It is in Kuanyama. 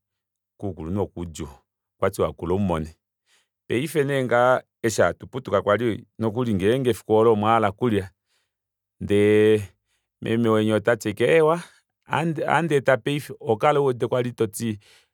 koukulunhu okudjuu okwatiwa kula umone paife nee ngaha eshi hatu putuka kwali nokuli ngenge efiku oolo omwahala okulya ndee meme weni otati eewa ohandeeta paife ohokola uwete kwali toti